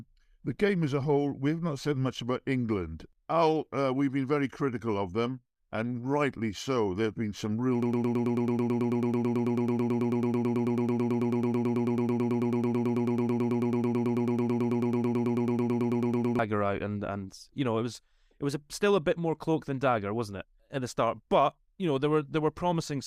the game as a whole, we have not said much about England. Oh, uh, we've been very critical of them, and rightly so. There have been some real dagger out, and and you know, it was it was a, still a bit more cloak than dagger, wasn't it, at the start? But you know, there were there were promising